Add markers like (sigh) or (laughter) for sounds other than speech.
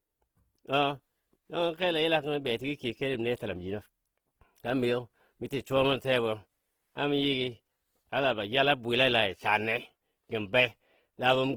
(hesitation) nəngɔ kella yila kənko beti gə kiyo kella təbɔ netəlam jino, kambi yo yi tən suwa te bwe amɔ yi gɨɨ a la yala bwila la jə saanne gəm be la ba mɔ